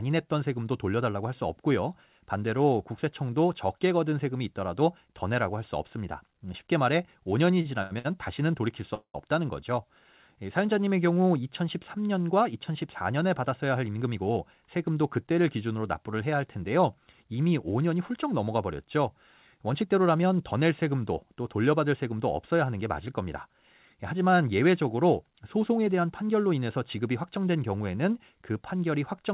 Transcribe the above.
냈던 세금도 돌려달라고 할 수 없고요. 반대로 국세청도 적게 거둔 세금이 있더라도 더 내라고 할 수 없습니다. 쉽게 말해 5년이 지나면 다시는 돌이킬 수 없다는 거죠. 사연자님의 경우 2013년과 2014년에 받았어야 할 임금이고 세금도 그때를 기준으로 납부를 해야 할 텐데요. 이미 5년이 훌쩍 넘어가 버렸죠. 원칙대로라면 더 낼 세금도 또 돌려받을 세금도 없어야 하는 게 맞을 겁니다. 하지만 예외적으로 소송에 대한 판결로 인해서 지급이 확정된 경우에는 그 판결이 확정된